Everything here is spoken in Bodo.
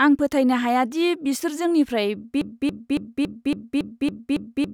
आं फोथायनो हाया दि बिसोर जोंनिफ्राय बे